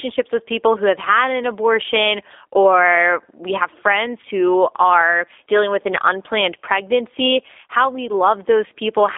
with people who have had an abortion, or we have friends who are dealing with an unplanned pregnancy, how we love those people,